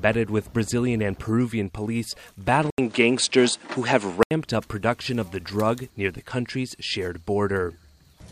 embedded with Brazilian and Peruvian police battling gangsters who have ramped up production of the drug near the country's shared border.